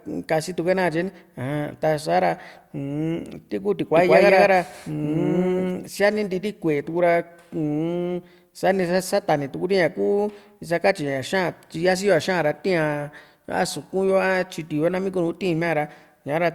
kasituku´e nakatye ni aja ta sa´ra uun tiku tikùa´a íya kara uun sininti ri kué tuura uun sani satani turi ñakuu ntisakatyi ña xa´an tyi yasi yo ña xa´an ra ta ti´a a´suku yo a tyiti yo nami kuunu tiimi´a ra sa´ra